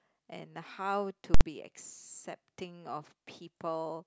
and how to be accepting of people